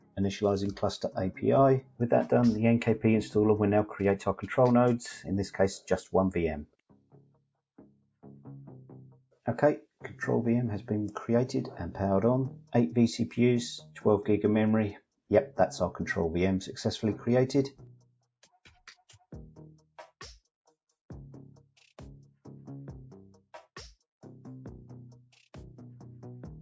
initializing cluster API. With that done, the NKP installer will now create our control nodes, in this case just one VM. Okay, control VM has been created and powered on. 8 vCPUs, 12 gig of memory. Yep, that's our control VM successfully created.